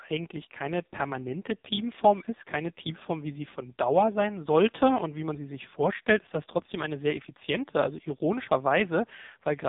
eigentlich keine permanente Teamform ist, keine Teamform, wie sie von Dauer sein sollte und wie man sie sich vorstellt, ist das trotzdem eine sehr effiziente, also ironischerweise, weil